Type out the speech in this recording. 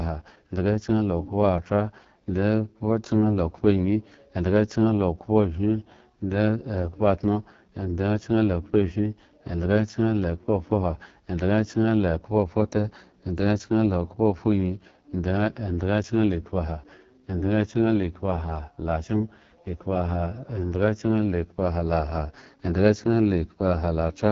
ha endga kyen la okpo atra, edga kyen da kpo ayin edga kyen la upo fin edga kyen la kpo fuha edga kyen la kpo fute edga kyen la kpofuyin edg edga kyen la ekpafuha edga kyen la ha edga kyen la ekpa la tra